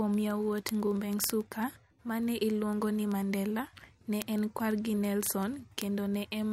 kuom yawuot Ngubengcuka, ma ne iluongo ni Mandela, ne en kwargi Nelson kendo en ema